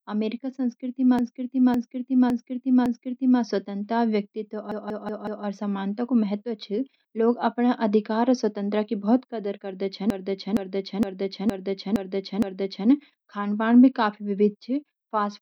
अमेरिकी संस्कृति मा स्वतंत्रता, व्यक्तित्व, और समानता को महत्व छ। लोग अपन अधिकार और स्वतंत्रता की बहुत कदर कर दन। खानपान भी काफी विविध छ—फास्ट